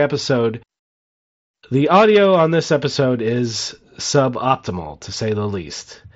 episode, the audio on this episode is suboptimal, to say the least.